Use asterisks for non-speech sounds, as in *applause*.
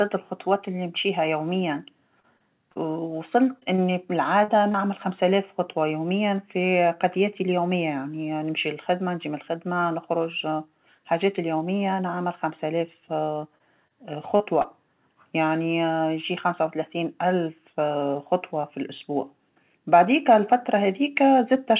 الخطوات اللي نمشيها يوميا وصلت أني بالعاده نعمل خمسالاف خطوه يوميا في قاضياتي اليوميه يعني نمشي للخدمه نجي من الخدمه نخرج الحاجات اليوميه نعمل خمسالاف *hesitation* خطوه، يعني *hesitation* شي خمسه وتلاثين ألف خطوه في الأسبوع، بعديكا الفتره هاذيكا زدت